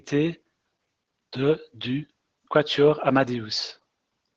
de du Quatuor Amadeus.